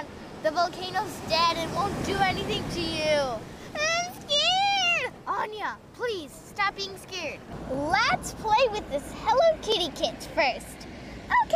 The volcano's dead. It won't do anything to you. I'm scared. Anya, please stop being scared. Let's play with this Hello Kitty kit first.